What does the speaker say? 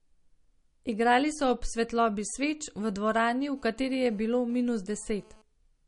Igrali so ob svetlobi sveč, v dvorani, v kateri je bilo minus deset.